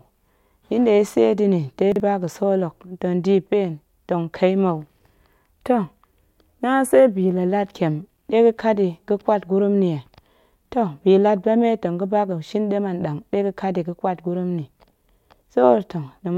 ya̱ nɗe tong ya̱ tseet yi ta̱ ya̱ ba ga̱sool hok tong da̱ ya̱ hen tong kai mou, toh na tse bi la lat ntiem ɗe ga̱kat yi ga̱ƙwat gurum nni ye, toh bi lat ba mee tong ga̱ba ga̱shin ɗem anɗang ɗe ga̱kat yi ga̱ƙwat gurum nni, so toh